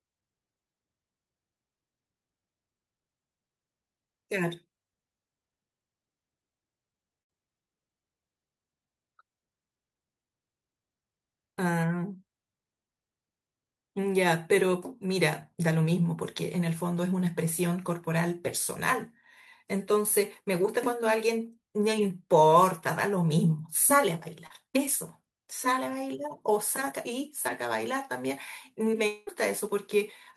Claro. Ah, ya, pero mira, da lo mismo porque en el fondo es una expresión corporal personal. Entonces, me gusta cuando a alguien no le importa, da lo mismo, sale a bailar. Eso, sale a bailar o saca y saca a bailar también. Me gusta eso porque